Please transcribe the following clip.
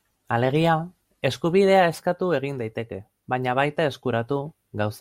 Alegia, eskubidea eskatu egin daiteke, baina baita eskuratu,